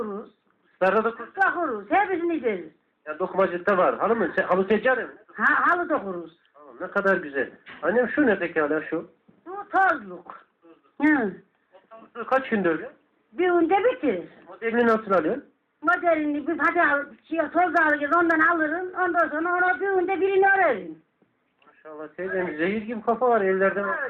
dokuruz. Islarla dokuruz. Dokuruz. Hepsini deriz. Ya dokumacılıkta var. Halı mı? Sen, halı teccar mı? Ha, halı dokuruz. Tamam, ne kadar güzel. Annem şu ne pekala şu? Bu tozluk. Hı. kaç gündür? Bir günde bitir. Modelini nasıl alıyorsun? Modelini bir hadi al, şey, toz alacağız ondan alırım. Ondan sonra ona bir günde birini örerim. Maşallah teyzem zehir gibi kafa var ellerde.